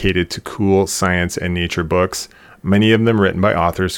to cool science and nature books, many of them written by authors